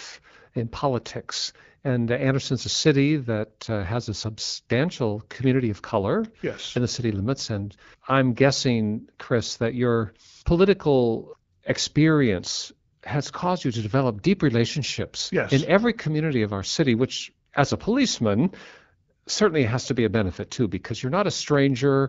in politics and uh, Anderson's a city that uh, has a substantial community of color yes. in the city limits. And I'm guessing, Chris, that your political experience has caused you to develop deep relationships yes. in every community of our city, which, as a policeman, certainly has to be a benefit too, because you're not a stranger,